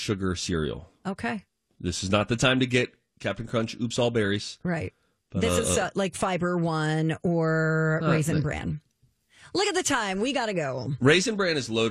sugar cereal. Okay. This is not the time to get Captain Crunch, oops, all berries. Right. But, this uh, is uh, uh like Fiber One or uh, Raisin Bran. Look at the time. We got to go. Raisin Bran is loaded